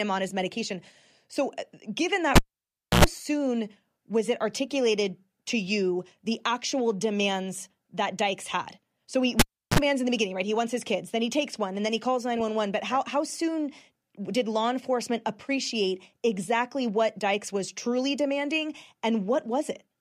him on his medication. So, uh, given that soon was it articulated to you the actual demands that Dykes had? So we, we demands in the beginning, right? He wants his kids, then he takes one, and then he calls 911. But how, how soon did law enforcement appreciate exactly what Dykes was truly demanding and what was it?